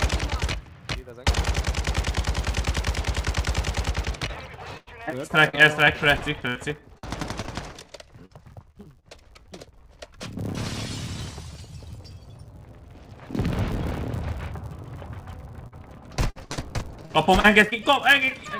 Strike, airstrike, preci, preci. Kapom, engedd ki, kap, engedd ki!